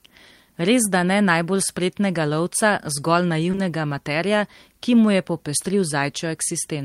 Resda ne najbolj spretnega lovca, zgolj naivnega amaterja, ki mu je popestril zajčjo eksistenco.